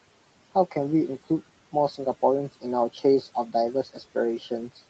how can we include more Singaporeans in our chase of diverse aspirations